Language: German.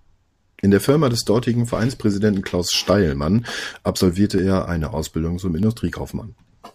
In der Firma des dortigen Vereinspräsidenten Klaus Steilmann absolvierte er eine Ausbildung zum Industriekaufmann.